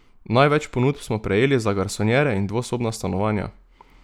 Največ ponudb smo prejeli za garsonjere in dvosobna stanovanja.